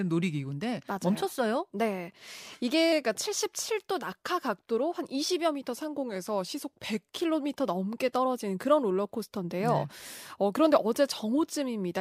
놀이기구인데 맞아요. 멈췄어요? 네. 이게 그러니까 77도 낙하 각도로 한 20여 미터 상공에서 시속 100km 넘게 떨어지는 그런 롤러코스터인데요. 네. 어, 그런데 어제 정오쯤입니다.